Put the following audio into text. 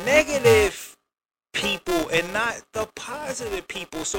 negative people and not the positive people. So